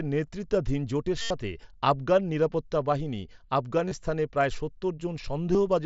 নেতৃত্বাধীন জোটের সাথে আফগান নিরাপত্তা বাহিনী আফগানিস্তানে প্রায় সত্তর জন সন্দেহভাজন